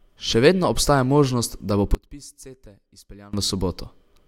Še vedno obstaja možnost, da bo podpis Cete izpeljan v soboto.